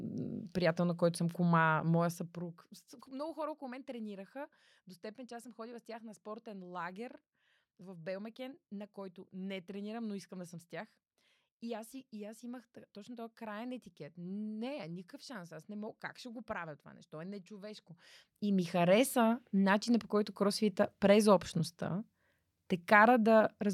приятел, на който съм кома, моя съпруг. Много хора около мен тренираха до степен, че аз съм ходила с тях на спортен лагер в Белмекен, на който не тренирам, но искам да съм с тях. И аз, и аз имах точно този крайен етикет. Не, никакъв шанс. Аз не мога. Как ще го правя това нещо? е нечовешко. И ми хареса начина по който кросвита през общността те кара да